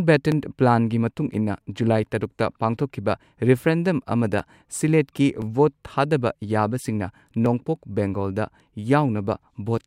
Mountbatten ꯄ꯭ꯂꯥꯟꯒꯤ ꯃꯇꯨꯡ ꯏꯟꯅ ꯖꯨꯂꯥꯏ ꯇꯔꯨꯛꯇ ꯄꯥꯡꯊꯣꯛꯈꯤꯕ ꯔꯤꯐꯔꯦꯟꯗꯝ ꯑꯃꯗ ꯁꯤꯂꯦꯠꯀꯤ ꯚꯣꯠ ꯊꯥꯗꯕ ꯌꯥꯕꯁꯤꯡꯅ ꯅꯣꯡꯄꯣꯛ ꯕꯦꯡꯒꯣꯜꯗ ꯌꯥꯎꯅꯕ ꯚꯣꯠ